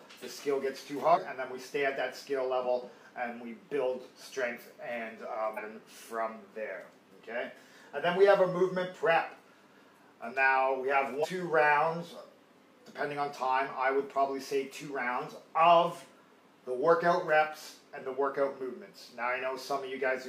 the skill gets too hard, and then we stay at that skill level and we build strength and uh, pattern from there, okay? And then we have a movement prep. And now we have two rounds, depending on time, I would probably say two rounds of the workout reps and the workout movements. Now, I know some of you guys